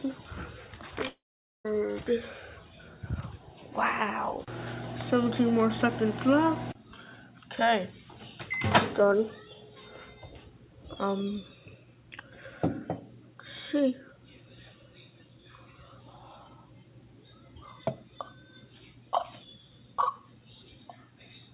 bird. Wow. 17 more seconds left. Okay, done. Um, let's see.